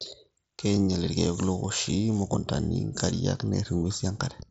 keinyal ilkiek lowoshi mukuntani nkariak neer inguesi enkare